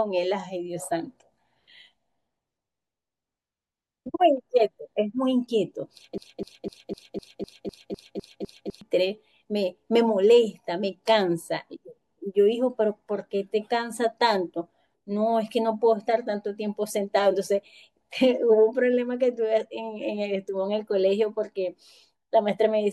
con él, ay Dios santo. Muy inquieto, es muy inquieto. Entonces pupitre me, me molesta, me cansa. Y yo, hijo, pero ¿por qué te cansa tanto? No, es que no puedo estar tanto tiempo sentado. Entonces, hubo un problema que tuve en, en, estuvo en el colegio porque la maestra me